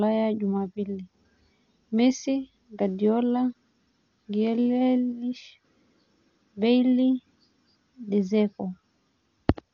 tolaya jumapilli: Messi, Guordiola, Grealish, bailly, Dzeko,